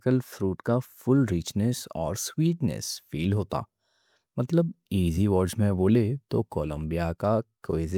فروٹ کا فُل ریچنس اور سویٹنس فیل ہوتا۔ مطلب ایزی وے میں بولے تو کولمبیا کا کوئزین